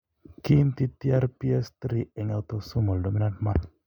Kiinti TRPS3 en autosomal dominant manner.